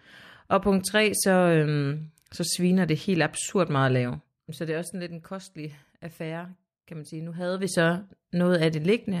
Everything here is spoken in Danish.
Og punkt 3, så, øhm, så sviner det helt absurd meget at lave. Så det er også sådan lidt en kostelig affære, kan man sige. Nu havde vi så noget af det liggende